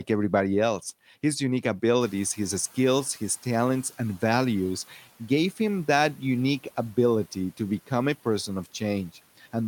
like everybody else. His unique abilities, his skills, his talents, and values gave him that unique ability to become a person of change. And